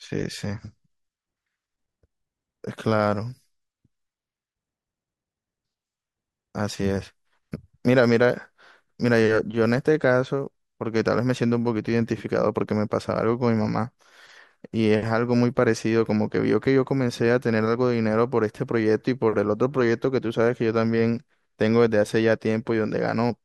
Sí, sí. Eh, Claro, así es. Mira, mira, mira, yo, yo en este caso, porque tal vez me siento un poquito identificado porque me pasaba algo con mi mamá y es algo muy parecido, como que vio que yo comencé a tener algo de dinero por este proyecto y por el otro proyecto que tú sabes que yo también tengo desde hace ya tiempo y donde gano